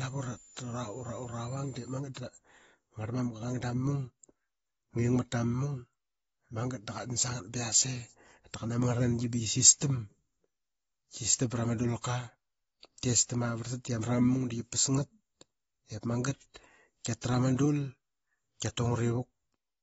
ma angarlmamga qang ba qa nging mat ta ma mung da qa man sagat ba yase da qa taqan ama ngarl nangi ba qia sistam bra ma dulka. Qiasistam aa ba varlsat da qia tra ma mung da qia pas ngativuk ba ip magat da qiatra ma dul da qia pas nagat ivuk.